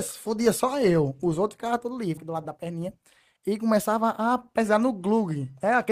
fudia só eu. Os outros ficavam tudo livre. aqui do lado da perninha e começava a pesar no Glug. É aquele